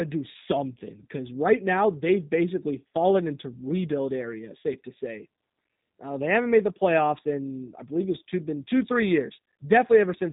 to do something because right now they've basically fallen into rebuild area, safe to say. Now they haven't made the playoffs in I believe it was two been two three years, definitely ever since